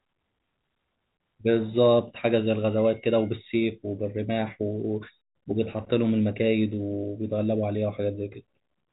بالظبط حاجه زي الغزوات كده وبالسيف وبالرماح و... وبيتحط لهم المكايد وبيتغلبوا عليها وحاجات زي كده